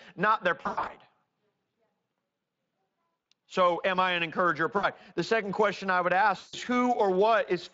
not their pride. So, am I an encourager of pride? The second question I would ask is who or what is